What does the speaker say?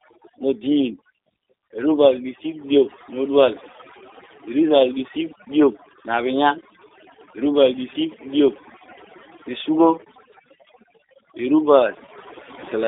noodiin erubal disibh diobh no odual erubal disibh diobh naa bhenya erubal disibh diobh nieesugho izal